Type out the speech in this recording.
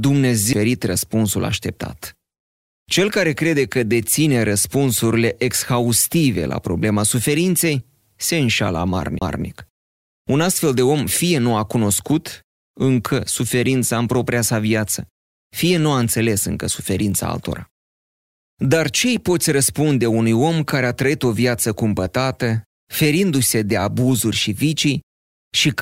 Dumnezeu oferit răspunsul așteptat. Cel care crede că deține răspunsurile exhaustive la problema suferinței se înșală amarnic. Un astfel de om fie nu a cunoscut, încă suferința în propria sa viață, fie nu a înțeles încă suferința altora. Dar ce îi poți răspunde unui om care a trăit o viață cumpătată, ferindu-se de abuzuri și vicii și